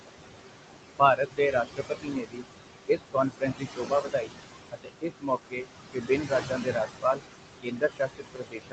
ਭਾਰਤ ਦੇ ਰਾਸ਼ਟਰਪਤੀ ਨੇ ਵੀ ਇਸ ਕਾਨਫ਼ਰੰਸ ਦੀ ਸ਼ੋਭਾ ਵਧਾਈ ਅਤੇ ਇਸ ਮੌਕੇ ਵਿਭਿੰਨ ਰਾਜਾਂ ਦੇ ਰਾਜਪਾਲ, ਕੇਂਦਰ ਸ਼ਾਸਿਤ ਪ੍ਰਦੇਸ਼ਾਂ ਦੇ